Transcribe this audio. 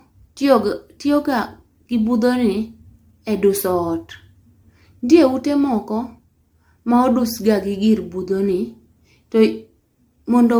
tiyo ga gi budhoni e duso ot. Nitie ute moko, ma odusga gi gir budhoni, to mondo